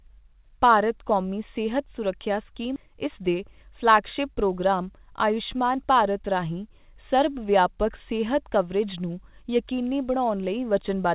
ਭਾਰਤ ਕੌਮੀ ਸਿਹਤ ਸੁਰੱਖਿਆ ਸਕੀਮ ਇਸ ਦੇ ਫਲੈਗਸਿ਼ੱਪ ਪ੍ਰੋਗਰਾਮ ਆਯੁਸ਼ਮਾਨ ਭਾਰਤ ਰਾਹੀਂ ਸਰਬਵਿਆਪਕ ਸਿਹਤ ਕਵਰੇਜ ਨੂੰ ਯਕੀਨੀ ਬਣਾਉਣ ਲਈ ਵਚਨਬੱਧ